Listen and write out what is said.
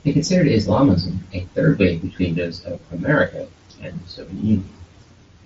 They considered Islamism a third way between those of America and the Soviet Union.